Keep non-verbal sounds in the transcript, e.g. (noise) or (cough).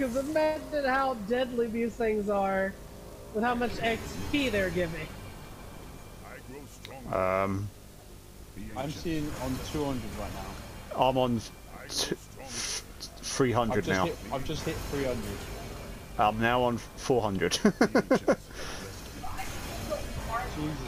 because imagine how deadly these things are, with how much XP they're giving. Um, I'm seeing on 200 right now. I'm on 300 now. Hit, I've just hit 300. I'm now on 400. (laughs) Jesus